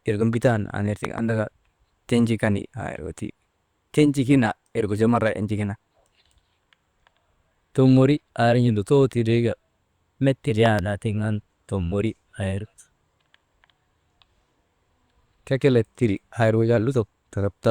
aa irka mbitan aa nir tik andaka tinjikani aa irgu ti, tinjikina aa irgu jaa mara waahit tinjikina Tomori aa irnu jaa lutoo tindrii ka met tindriyandaa tin an Tomori irnu ti, kekelet tiri aa irgu jaa lutok taka